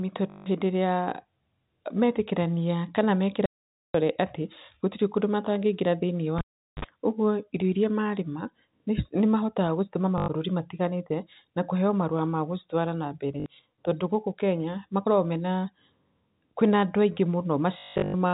tondũ hĩndĩ ĩrĩa metĩkĩrania kana mekĩranĩra kĩrore atĩ gũtirĩ kũndũ matakĩngĩra thĩiniĩ wa ũgo irio ĩrĩa marĩma nĩmahotaga gũcitũma mabururi matiganĩte na kũheyo marũa magũcitwara na mbere, tondũ gũkũ Kenya makorwo mena, kwĩ na andũ maingĩ mũno, macindano ma